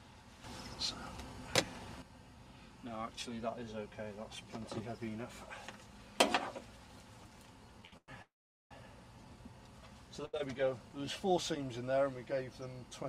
No, actually that is okay, that's plenty heavy enough. So there we go, There's four seams in there and we gave them